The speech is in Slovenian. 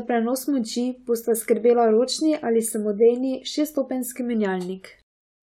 prenos moči bosta skrbela ročni ali samodejni šeststopenjski menjalnik.